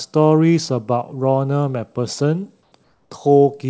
stories about Ronald Macpherson Toh